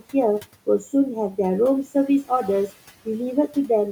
here will soon have their room service orders delivered to them by